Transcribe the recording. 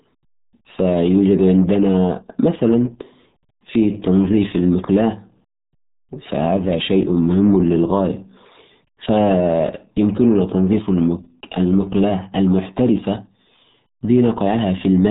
شوية ماء ساخن مع معلقة كبيرة من الخل أوبيكربونات الصودا. حطهم في المقلاة،